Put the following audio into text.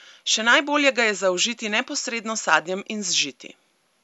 Še najbolje ga je zaužiti neposredno s sadjem in z žiti.